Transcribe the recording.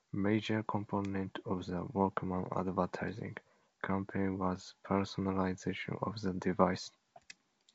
major component of the Walkman advertising campaign was personalization of the device.